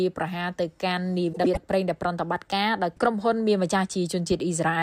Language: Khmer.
ាប្រហារទៅកាន់នាវាដឹកប្រេងដែលប្រតិបត្តិការដោយក្រុមហ៊ុនមានម្ចាស់ជាជនជាតិអ៊ីស្រា